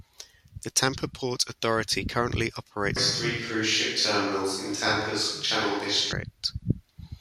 The Tampa Port Authority currently operates three cruise ship terminals in Tampa's Channel District.